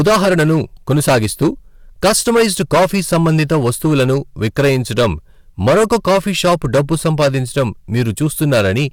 ఉదాహరణను కొనసాగిస్తూ, customized coffee సంబంధిత వస్తువులను విక్రయించడం మరొక కాఫీ షాప్ డబ్బు సంపాదించడం మీరు చూస్తున్నారని